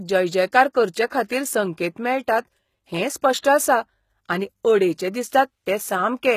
जयजयकार करचेखातीर संकेत मेळटात हें स्पश्ट आसा आनी अडेचें दिसता तें सामकें.